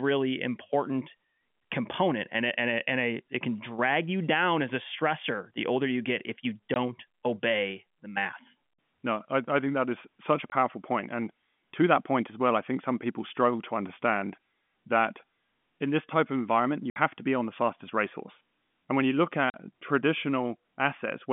really important component and and and a, it can drag you down as a stressor the older you get if you don't obey the math. No, I, I think that is such a powerful point. And to that point as well, I think some people struggle to understand that in this type of environment, you have to be on the fastest racehorse. And when you look at traditional assets,